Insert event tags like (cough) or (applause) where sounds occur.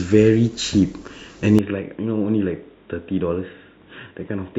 very cheap (breath) and is like you know only thirty dollars (breath) that kind of